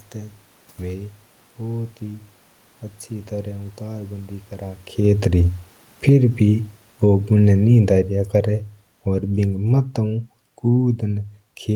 वास्ता में भुत ही अच्छी ट्रह ऊ तरबंदी करार खेत री फिर भी बू बिना नी धरिया करा है। बिंगा माता ऊ कुदन्न बू खेत